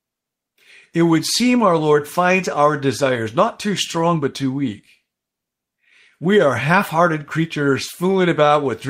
It would seem our Lord finds our desires not too strong but too weak. We are half hearted creatures fooling about with